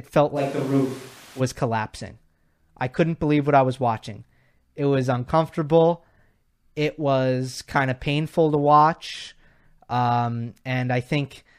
felt like the roof was collapsing. I couldn't believe what I was watching. It was uncomfortable. It was kind of painful to watch. Um, and I think